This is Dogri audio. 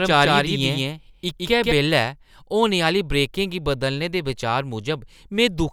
कर्मचारियें दियें इक्कै बेल्लै होने आह्‌ली ब्रेकें गी बदलने दे बचार मूजब में